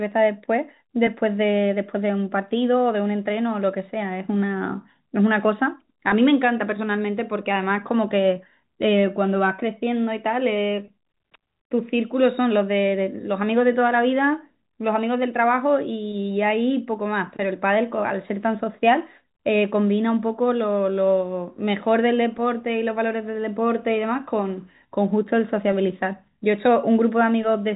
cerveza después, después de, después de un partido o de un entreno o lo que sea. Es una, es una cosa. A mí me encanta personalmente porque además como que eh, cuando vas creciendo y tal, es tus círculos son los de, de- los amigos de toda la vida, los amigos del trabajo y ahí poco más. Pero el pádel, co- al ser tan social, eh, combina un poco lo, lo mejor del deporte y los valores del deporte y demás con, con justo el sociabilizar. Yo he hecho un grupo de amigos de